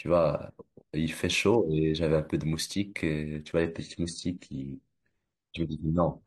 Tu vois, il fait chaud et j'avais un peu de moustiques, euh, tu vois, les petits moustiques qui. Je me dis, non,